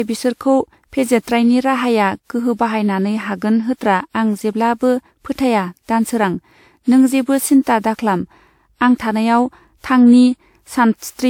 बिसोरखौ फेजेत्रायनि राहाया गोहो बाहायनानै हागोन होत्रा आं जेब्लाबो फोथाया दानसोरां नों जेबो सिन्था दाख्लाम आं थानायाव थांनि सानस्त्रि